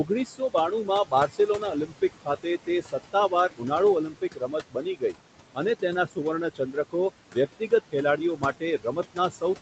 ઓગણીસસો બાણુંમાં Barcelona Olympic ખાતે તે સત્તાવાર ઉનાળુ ઓલિમ્પિક રમત બની ગઈ અને તેના સુવર્ણ ચંદ્રકો વ્યક્તિગત ખેલાડીઓ માટે રમતના સૌથી